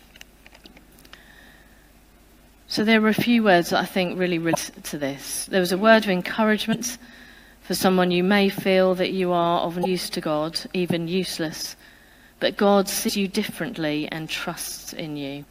So there were a few words that I think really relate to this. There was a word of encouragement for someone you may feel that you are of use to God, even useless, but God sees you differently and trusts in you